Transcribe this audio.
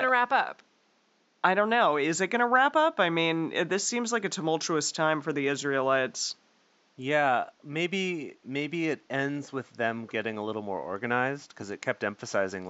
to wrap up? I don't know. Is it going to wrap up? I mean, eh, this seems like a tumultuous time for the Israelites. Yeah, maybe maybe it ends with them getting a little more organized because it kept emphasizing